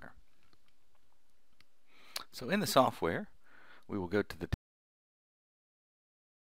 So in the software, we will go to the